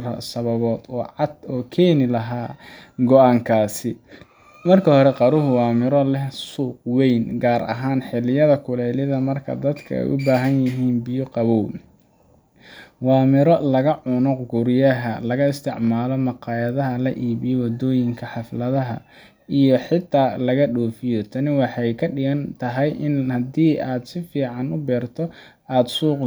sababood oo cad oo keeni lahaa go’aankaas: Marka hore, qaruhu waa miro leh suuq weyn, gaar ahaan xilliyada kulaylaha marka dadka u baahdaan biyo iyo qabow. Waa miro laga cuno guryaha, laga isticmaalo maqaayadaha, laga iibiyo waddooyinka, xafladaha, iyo xataa laga dhoofiyo. Tani waxay ka dhigan tahay in haddii aad si fiican u beerto oo aad u suuq